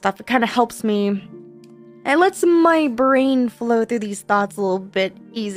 stuff. It kind of helps me. It lets my brain flow through these thoughts a little bit